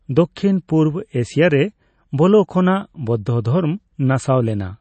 ᱫᱷᱚᱠᱠᱤᱱᱼ ᱯᱩᱨᱵᱚ ᱮᱥᱤᱭᱟ ᱨᱮ ᱵᱚᱞᱚ ᱠᱷᱚᱱᱟᱜ ᱵᱳᱫᱽᱫᱷᱚ ᱫᱷᱚᱨᱢᱚ ᱱᱟᱥᱟᱣ ᱞᱮᱱᱟ ᱾